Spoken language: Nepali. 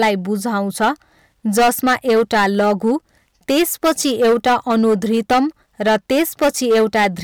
बुझाउँछ जसमा एउटा लघु, त्यसपछि एउटा अनुधृतम र त्यसपछि एउटा